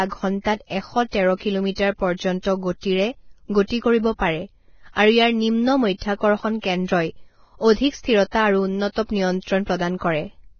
ঘণ্টাত এশ তেৰ কিলোমিটাৰ পৰ্য্যন্ত গতিৰে গতি কৰিব পাৰে আৰু ইয়াৰ নিম্ন মাধ্যাকৰ্ষণ কেন্দ্ৰই অধিক স্থিৰতা আৰু উন্নত নিয়ন্ত্ৰণ প্ৰদান কৰে।